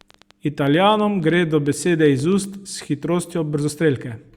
Italijanom gredo besede iz ust s hitrostjo brzostrelke.